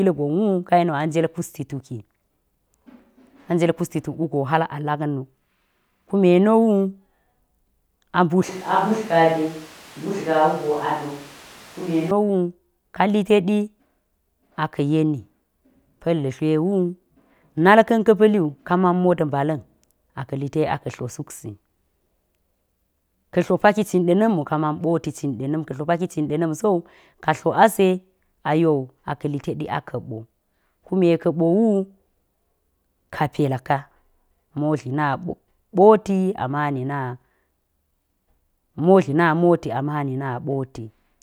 ilgon wu, ka yeni wo a njel kusti tuki. a njel kusti tuk wu go hal a lak no, kume no wu, a mbutl a mbutl gaa dai, mbutl gaa wu go a no, kume no wu, ka liteɗi, kali te ɗi a ka̱ yeni, kume pa̱l ga̱ lwe wu, nal ka̱n ka̱ pa̱li wu, ka man mot mbala̱n a sii lite a ka̱ tlo suk si. ka̱a̱ tlo paki cin ɗena̱m wu kaa ɓo paki cin ɗena̱m, ka̱a̱ tlo paki cin ɗe na̱m so wu, kaa tloo ase, ayɓoo wu a ka̱a̱ liteɗi a ka̱a̱ ɓo. kume ka̱a̱ ɓo wu, kaa pelka motli na ɓoti a mani na, motli na moti a mani na ɓoti,